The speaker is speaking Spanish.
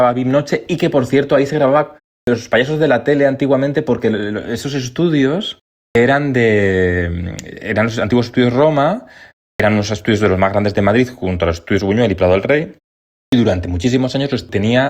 grababa Bim Noche, y que por cierto ahí se grababa los payasos de la tele antiguamente, porque esos estudios eran de... eran los antiguos estudios Roma, eran los estudios de los más grandes de Madrid, junto a los estudios Buñuel y Prado del Rey, durante muchísimos años los tenía